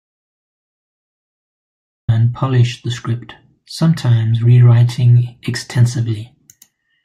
turn polish the script, sometimes rewriting extensively.